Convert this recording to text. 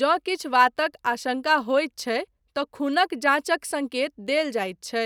जँ किछु वातक आशंका होइत छै तँ खूनक जाँचक सङ्केत देल जाइत छै।